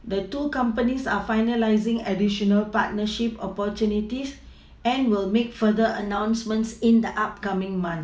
the two companies are finalising additional partnership opportunities and will make further announcements in the upcoming months